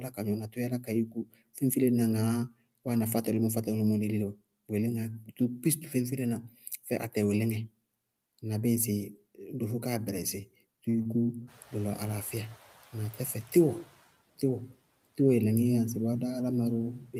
yálá ka gnɔ na tʋ tʋ yálá ka yɛ yúkú féñfélená ŋaá wáana fátɔlímɔ fátɔlímɔ léle ɔɔ bʋ yelé na tʋ kpísi tʋ féñfélená fɛ atɛ wʋlíŋɛ na bíɩ ŋsɩ dofó káa bɛrɛsɩ na tʋ yúkú lɔlɔ alaafíya. Ŋnáa? Tɛfɛ tíwɔ, tíwɔ, tíwɔ yɛlɛŋíyá ŋsɩbɔɔ dá áláma róó